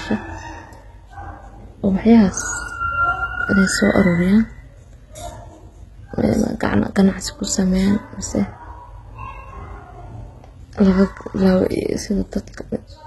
mesha ubaxyahas in ey soo aruuriyan ganacsi kusameyaan mise laga bilaabo sidha dadka